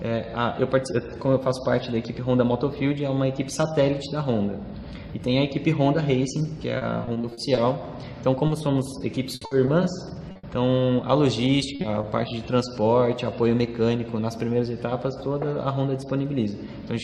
é, a, eu como eu faço parte da equipe Honda Motofield, é uma equipe satélite da Honda. E tem a equipe Honda Racing, que é a Honda oficial. Então, como somos equipes co-irmãs, então, a logística, a parte de transporte, apoio mecânico, nas primeiras etapas, toda a Honda disponibiliza. Então, a gente